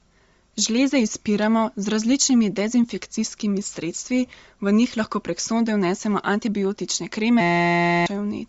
Žleze izpiramo z različnimi dezinfekcijskimi sredstvi, v njih lahko prek sonde vnesemo antibiotične kreme, zmanjšajo